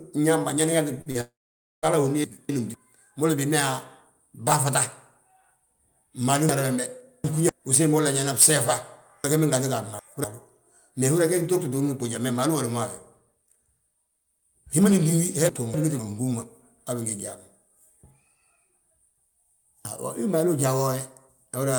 nyaab mo anyaana nyaantiti bi bii hala ahondi, hala hondi he númtibi, mboli binan yaa: Bafata, maalu gúñaara wembe, uu ssiim holla nyaana bseefa, uhúri yaa gembe gdaatu ga a maalu. Uhúra ge bituugi tuugni gboja, me maalu uwoda wi maa wi. Hi ma númtin wi he bingiti gtuug mo a nbúŋ ma, habe bingig yaa mo. Wi ma maalu ujaa woo we, uhúra